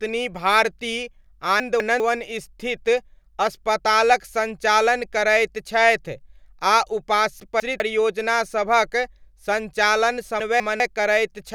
पत्नी भारती आनन्दवन स्थित अस्पतालक सञ्चालन करैत छथि आ उपाश्रित परियोजना सभक सञ्चालन समन्वय करैत